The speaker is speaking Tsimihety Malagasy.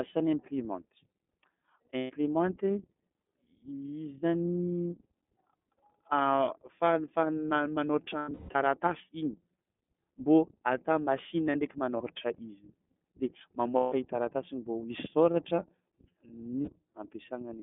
Asan'ny imprimanty imprimanty i- izy zany falifahana manôratra am'taratasy igny mbô ata masinina ndraiky manôratra izy de mamoàka i taratasy mbô hisy sôratra ny ampiasagna ny